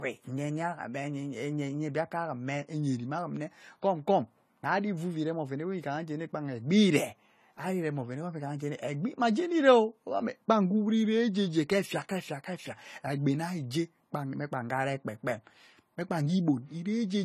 nyweyha enyayha enyebiaka augum enyaa erime ne come come rari ivu, ivune ivurem oven-ne enyene kpan egbi iree rari irem ovenwe ighaha jie-na igbi mageni ireo ewanme kpan-ge uwut iregege kefia kefia kefia, egbi nenge mmekpa ngea rear kpekpem mmegba nhge igboon earea egeage,